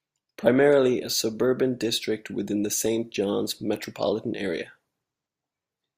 Primarily a suburban district within the Saint John's Metropolitan Area.